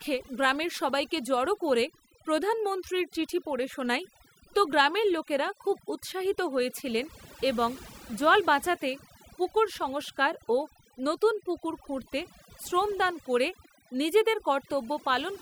গ্রামের সবাইকে জড়ো করে প্রধানমন্ত্রীর চিঠি পড়ে শোনাই, তো গ্রামের লোকেরা খুব উৎসাহিত হয়েছিলেন এবং জল বাঁচাতে পুকুর সংষ্কার ও নতুন পুকুর খুঁড়তে শ্রমদান করে নিজেদের কর্তব্য পালন